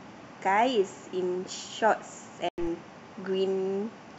guy is in shorts and green